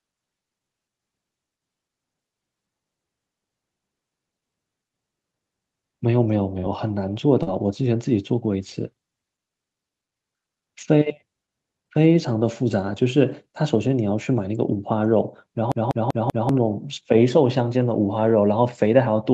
没有，没有，没有，很难做的。我之前自己做过一次，非常的复杂。就是它首先你要去买那个五花肉，然后那种肥瘦相间的五花肉，然后肥的还要多